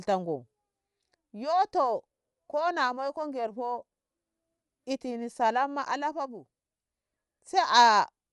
ngo yo to ko na moi ko ngerho etini salama lafabu sai a